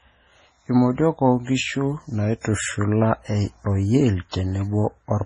imodiok oo nkishu naitushula o yield tenebo